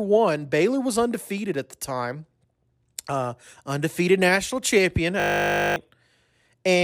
one, Baylor was undefeated at the time, uh, undefeated national champion at